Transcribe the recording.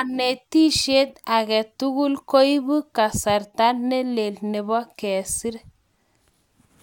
Kanetisiet age tugul ko ipu kasarta ne lel nebo kesir